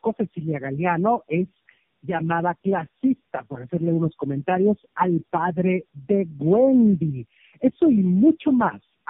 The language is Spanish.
Cecilia Galeano es llamada clasista por hacerle unos comentarios al padre de Wendy. Eso y mucho más